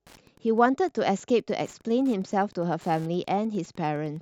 he wanted to escape to explain himself to her family and his parents